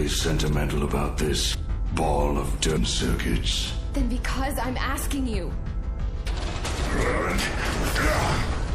sentimental about this ball of dirt and circuits. Then because I'm asking you.